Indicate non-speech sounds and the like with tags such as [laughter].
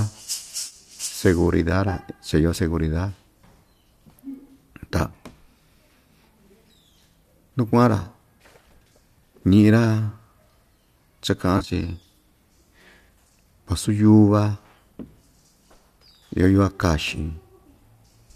[noise] seguridad cha iyo seguridad ta nuu kuaꞌa‑ra ñiꞌi‑ra cha kaꞌa‑chi vasu yuva iyo yuva kaxin